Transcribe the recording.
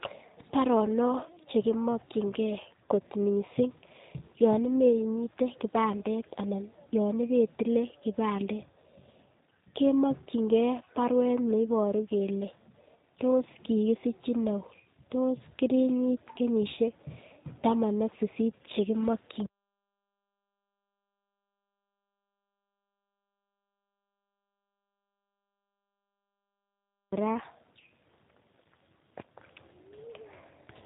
Baronok chekimokigee kot missing yon ibenyite kipandet anan yon ibetile kipandet kemokingee baruet neiboru kele tos kikisichi ou tos kirinyit kenyoshek taman ak sisit chekimokigee koraa